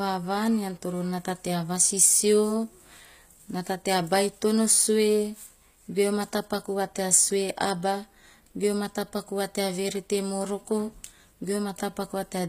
va vaan ean toro nata tea vasisi, nata bai tono sue, ge mata paku va tea sue aba, goe mata paku va tea verete moroko, goe mata paku vatea